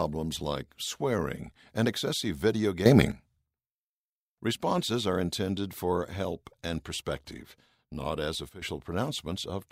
problems like swearing and excessive video gaming? Responses are intended for help and perspective, not as official pronouncements of